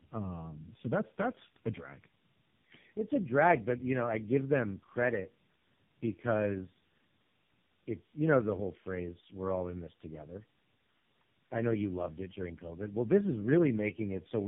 Um, so that's that's a drag. It's a drag, but you know, I give them credit because it's you know the whole phrase we're all in this together. I know you loved it during COVID. Well, this is really making it so we